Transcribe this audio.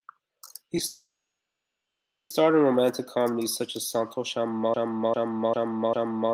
He starred in romantic comedies such as "Santosham",